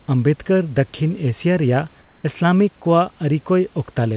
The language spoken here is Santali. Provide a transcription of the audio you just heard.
ᱟᱢᱵᱮᱫᱽᱠᱚᱨ ᱫᱟᱠᱠᱷᱤᱱ ᱮᱥᱤᱭᱟ ᱨᱮᱭᱟᱜ ᱤᱥᱞᱟᱢᱤᱠ ᱠᱚᱣᱟᱜ ᱟᱹᱨᱤ ᱠᱚᱭ ᱚᱠᱛᱟ